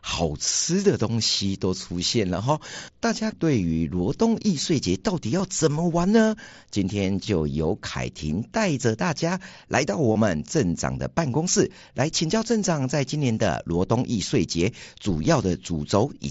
好吃的东西都出现了哈！大家对于罗东易碎节到底要怎么玩呢？今天就由凯婷带着大家来到我们镇长的办公室，来请教镇长，在今年的罗东易碎节主要的主轴以